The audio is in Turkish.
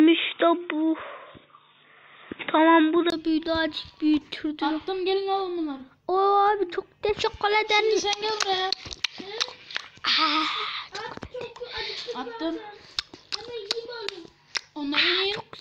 büyümüş de bu. Tamam bu da büyüdü acık büyütürdü. Attım gelin alın bunları. Oo abi çok teşekkür ederim. Şimdi sen gel buraya. Ah, Attım. Ama yiyeyim ah, yiyin. Çok